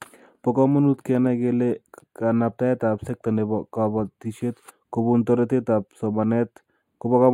Bo komonut Kenai kele kanabtaetab sekta nebo kobotisiet kobun toretab somanet ko bo